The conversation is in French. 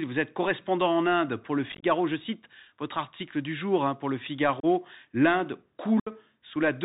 Vous êtes correspondant en Inde pour le Figaro. Je cite votre article du jour hein, pour le Figaro. L'Inde coule sous la